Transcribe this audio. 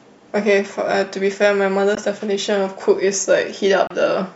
okay f~ uh to be fair my mother's definition of cook is like heat up the